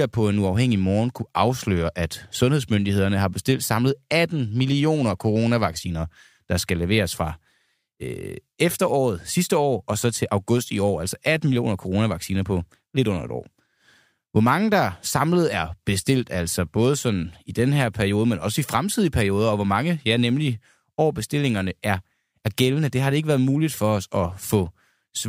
på en uafhængig morgen kunne afsløre, at sundhedsmyndighederne har bestilt samlet 18 millioner coronavacciner, der skal leveres fra øh, efteråret sidste år og så til august i år. Altså 18 millioner coronavacciner på lidt under et år. Hvor mange der samlet er bestilt, altså både sådan i den her periode, men også i fremtidige perioder, og hvor mange, ja nemlig, år bestillingerne er, er gældende, det har det ikke været muligt for os at få